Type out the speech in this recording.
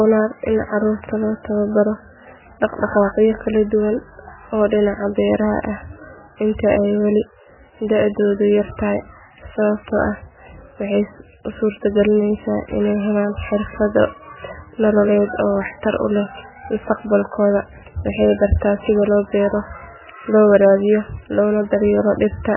huraan in carruurta loo tababaro dhaq dhaqaaqyo kala duwan oo dhinaca beeraha ah inta ay wali da'doodu yar tahay sababtoo ah waxay u suurtagelinaysaa inay helaan xirfado nololeed oo waxtar u leh mustaqbalkooda waxay bartaan sida loo beero loo waraabiyo loona daryeelo dhirta